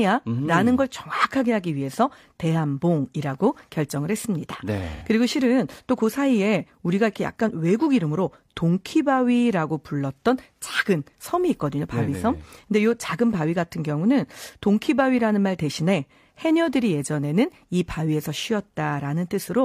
음. 라는 걸 정확하게 하기 위해서 대한봉이라고 결정을 했습니다. 네. 그리고 실은 또 그 사이에 우리가 이렇게 약간 외국 이름으로 동키바위라고 불렀던 작은 섬이 있거든요. 바위섬. 네네. 네. 근데 요 작은 바위 같은 경우는 동키바위라는 말 대신에 해녀들이 예전에는 이 바위에서 쉬었다라는 뜻으로